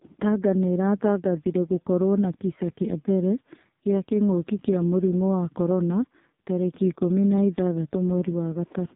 Tanga nĩ ĩratangathire gũkorwo na kisa kĩambere gĩa kĩng'ũki kia mũrimũ wa Korona tarĩki ikũmi na ithathatũ mweri wa gatatũ.